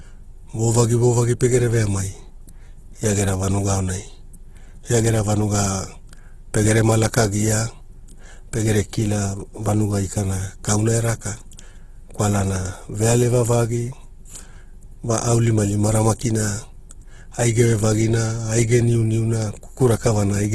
vovagi vovagi pegere veamai ia gera vanuga aonai ia gera vanuga pegere ma laka gia pegere kila vanuga ikana kauna eraka kwalana vealeva vagi aunilimalimara makina ai geve vagina ai ge niuniuna kuku rakavana ai